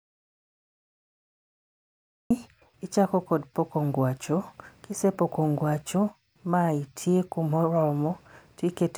ichako kod poko ngwacho, kisepoko ngwacho ma itieko moromo tikete